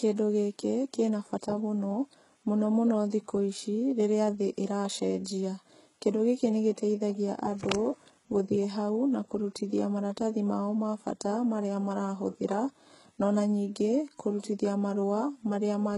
Kĩndũ gĩki kĩna bata mũno, mũno mũno thikũ ici rĩrĩa thĩ ĩracenjia. Kĩndũ gĩkĩ nĩ gĩteithagia andũ gũthiĩ hau na kũrutithia maratathi mao bata marĩa marahũthĩra no ona ningĩ kũrutithia marũa marĩa